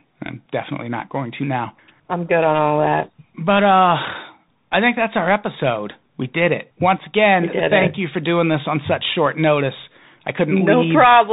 I'm definitely not going to now. I'm good on all that. But uh I think that's our episode. We did it. Once again, thank it. you for doing this on such short notice. I couldn't no leave. No problem.